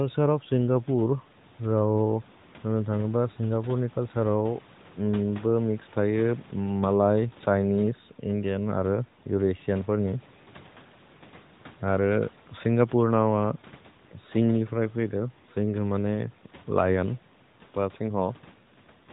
Calls रौप् Singapore रौ, anthanga ba singapurne kalsa rau be mix taye malay, chinese, Indian are eurasian parne। अरे सिन्गपुर्न व सिन्ग् निफ्र कुइत, सिन्ग् मने लिओन् ब सिन्ग् हो।